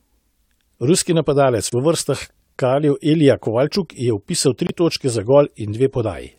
Ruski napadalec v vrstah kraljev Ilija Kovalčuk je vpisal tri točke za gol in dve podaji.